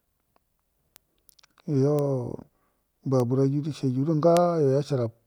yo ba burə yeyiju dishiyeyiju do ngayo yashara